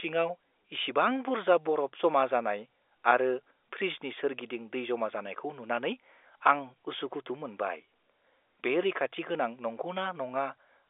सिङाव इसिबां बुरजा बरफ जमा जानाय आरो फ्रिजनि सोरगिदिं दै जमा जानायखौ नुनानै आं उसुखुथु मोनबाय; बे रैखाथि गोनां नंगौ ना नङा